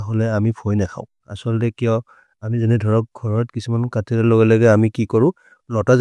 हले अमि फोइ न खओ। असल् दे क्य अमि जेने धोर खोरोत् किसि मनु कथे ललगले अगै अमि कि कोरो, लोत